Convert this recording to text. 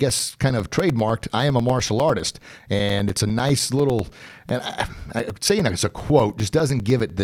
guess, kind of trademarked. I am a martial artist, and it's a nice little and I, I, saying it's a quote just doesn't give it the